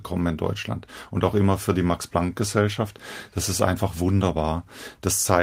bekommen in Deutschland und auch immer für die Max-Planck-Gesellschaft. Das ist einfach wunderbar. Das zeigt,